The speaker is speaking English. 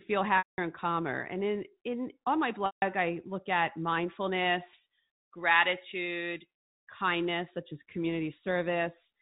feel happier and calmer. And in in on my blog I look at mindfulness, gratitude, kindness such as community service,